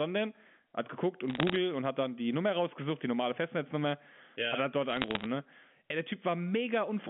sondern hat geguckt und Google und hat dann die Nummer rausgesucht, die normale Festnetznummer, ja. hat dann dort angerufen, ne? Ey, der Typ war mega